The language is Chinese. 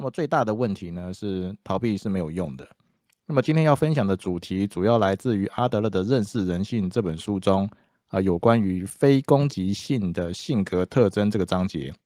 么最大的问题呢是逃避是没有用的。那么今天要分享的主题主要来自于阿德勒的认识人性这本书中啊有关于非攻击性的性格特征这个章节